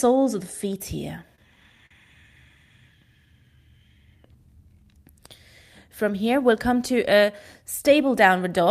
soles of the feet here. From here, we'll come to a stable downward dog